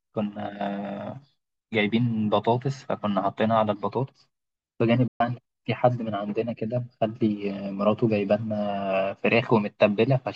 كنا جايبين بطاطس فكنا حاطينها على البطاطس بجانب بقى إن في حد من عندنا كده مخلي مراته جايبه لنا فراخ ومتبلة